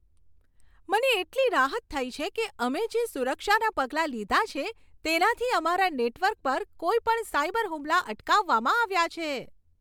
મને એટલી રાહત થઈ છે કે અમે જે સુરક્ષાના પગલાં લીધાં છે, તેનાથી અમારા નેટવર્ક પર કોઈપણ સાયબર હુમલા અટકાવવામાં આવ્યા છે.